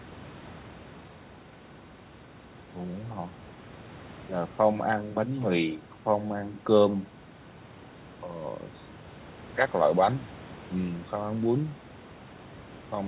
Hồi nhớ họ là không ăn bánh mì không ăn cơm ờ, các loại bánh ừ, không ăn bún không